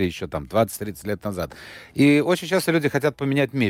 еще там 20-30 лет назад. И очень часто люди хотят поменять